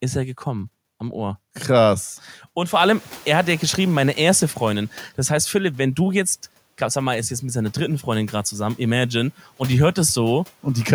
ist er gekommen. Am Ohr. Krass. Und vor allem, er hat ja geschrieben, meine erste Freundin. Das heißt, Philipp, wenn du jetzt Kasama ist jetzt mit seiner dritten Freundin gerade zusammen, Imagine, und die hört es so. Und die kann